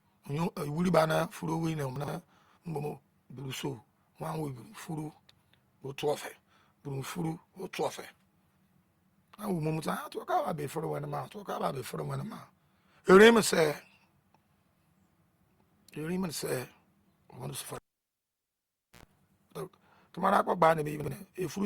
wiri gba ne furo wei ne omene umum ogugu so buru furu ke ye tuwu fe buru furu ke ye tuwu fe ah tuke ba me fere mien ma erein bo se erein bo se emene furu fere tamara kpo gba ne nu mene furu